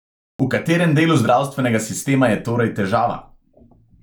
V katerem delu zdravstvenega sistema je torej težava?